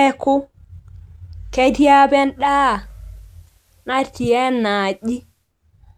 neeku ketii apa edaa natii enaaji